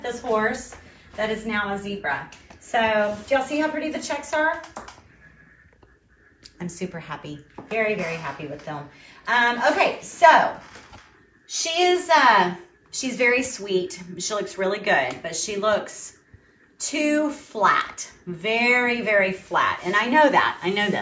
this horse that is now a zebra. So do y'all see how pretty the checks are? I'm super happy. Very, very happy with them. Um, okay, so she is, uh, she's very sweet. She looks really good, but she looks too flat. Very, very flat. And I know that. I know this.